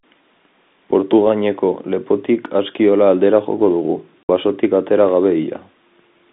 Portugaineko lepotik Askiola aldera joko dugu, basotik atera gabe ia.